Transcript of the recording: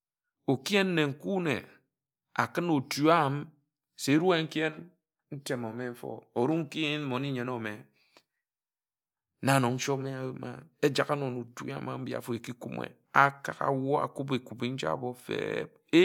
oki yen nne nku nne akún ȯtu āmim se eruen nji yen ntem ȯme mfo oru nki yen mone-nyen ȯme nna nnon nshōme áyima ejak anō afo na otui mbi afo eki kume akak awor akubi nji ábo feb